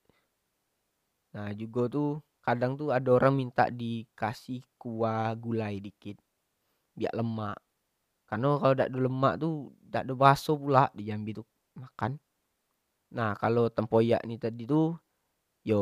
nah jugo tu kadang ado orang mintak di kasih kuah gulai dikit, biak lemak, kareno kalua dak belemak tu dak ado beraso pulak di jambi tu mkan, nah kalo tempoyak ni tadi tu yo